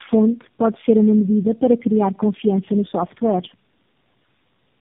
código-fonte pode ser uma medida para criar confiança no software.